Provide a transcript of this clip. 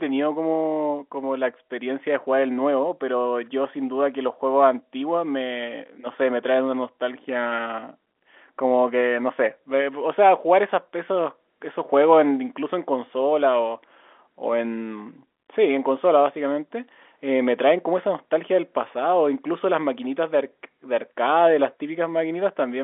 tenido como, como la experiencia de jugar el nuevo, pero yo sin duda que los juegos antiguos me, no sé, me traen una nostalgia como que, no sé, ve- o sea, jugar esas, esos, esos juegos en- incluso en consola o, o en, sí, en consola básicamente, eh, me traen como esa nostalgia del pasado, incluso las maquinitas de, arc- de arcade, las típicas maquinitas también